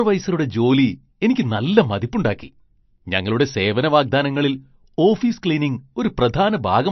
സൂപ്പർവൈസറുടെ ജോലി എനിക്ക് നല്ല മതിപ്പുണ്ടാക്കി, ഞങ്ങളുടെ സേവന വാഗ്ദാനങ്ങളിൽ ഓഫീസ് ക്ലീനിംഗ് ഒരു പ്രധാന ഭാഗമാക്കി